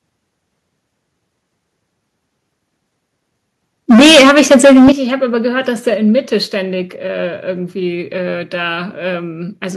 Nee, habe ich tatsächlich nicht. Ich habe aber gehört, dass der in Mitte ständig äh, irgendwie äh, da ähm, also